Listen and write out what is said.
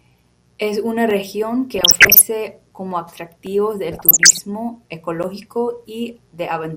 Es una región que ofrece como atractivos el turismo ecológico y de